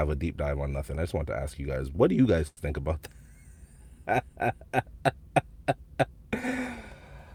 a deep dive on nothing. I just wanted to ask you guys, what do you guys think about that?